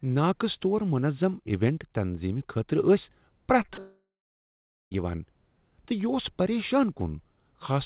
ناقص طور منظم ایونٹ تنظیمہٕ خٲطرٕ ٲس پریتھ یوان تہٕ یہ اوس پریشان کن، خاص